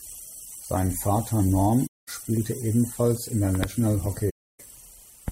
Sein Vater Norm spielte ebenfalls in der National Hockey